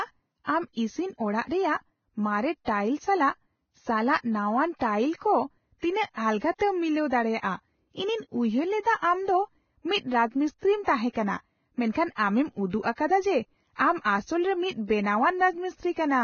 ᱟᱢ ᱤᱥᱤᱱ ᱚᱲᱟᱜ ᱨᱮᱭᱟᱜ ᱢᱟᱨᱮ ᱴᱟᱭᱤᱞ ᱥᱟᱞᱟᱜ ᱥᱟᱞᱟᱜ ᱱᱟᱶᱟᱱ ᱴᱟᱭᱤᱞ ᱠᱚ ᱛᱤᱱᱟᱹᱜ ᱟᱞᱜᱟᱛᱮᱢ ᱢᱤᱞᱟᱹᱣ ᱫᱟᱲᱮᱭᱟᱫᱟ ᱾ ᱤᱧᱤᱧ ᱩᱭᱦᱟᱹᱨ ᱞᱮᱫᱟ ᱟᱢᱫᱚ ᱢᱤᱫ ᱨᱟᱡᱢᱤᱥᱛᱨᱤᱢ ᱛᱟᱦᱮᱸᱠᱟᱱᱟ ᱢᱮᱱᱠᱷᱟᱱ ᱟᱢᱮᱢ ᱩᱫᱩᱜ ᱟᱠᱟᱫᱟ ᱡᱮ ᱟᱢ ᱟᱥᱚᱞ ᱨᱮ ᱢᱤᱫ ᱵᱮᱱᱟᱣᱟᱱ ᱨᱟᱡᱢᱤᱥᱛᱨᱤ ᱠᱟᱱᱟᱢ